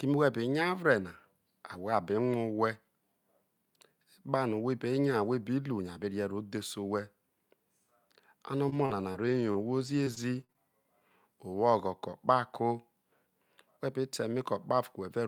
nyovre na ohwo abe no whe epono whe be nya no whe̠ bi ru na are rehiero dhese owhe ano omo nana re yor ohwo aezi owo ogho ke okpako o̠te̠be̠ ta eme kẹ okpako whe̠ve̠